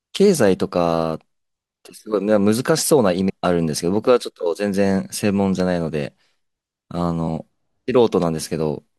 経済とかってすごいね難しそうなイメあるんですけど、僕はちょっと全然専門じゃないので、あの、素人なんですけど、